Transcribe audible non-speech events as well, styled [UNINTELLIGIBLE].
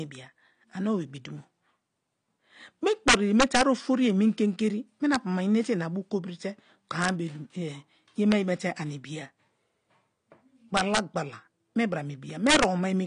bia, ane o, ibitembo. Mi gboru ye me te a ofori-ye ingegeri mina apu ma ini inate ina bu kobrite [UNINTELLIGIBLE] ye me miete ani ibiga gbala-gbala mi bra me ibiya mi erebo ma emi